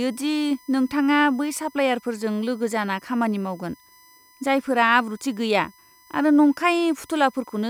दि नोंथाङा बै साप्लायारफोरजों लोगो जाना खामानि मावगोन, जायफोरा आब्रुथि गैया आरो नंखाय फुथुलाफोरखौनो